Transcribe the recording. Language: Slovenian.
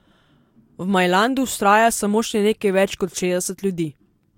V Majlandu vztraja samo še nekaj več kot šestdeset ljudi.